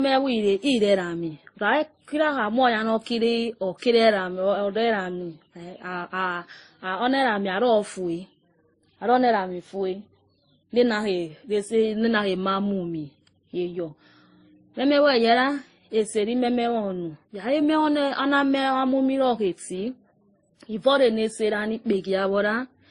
elelami. akhahamio ga no kelealami ane- elami anufue. eronelamifue-nanahemame moyo. momowo eyala esa lime no. ikuahe nue o namebemomo. akheti. evolena. esese. nigbe gio gawo la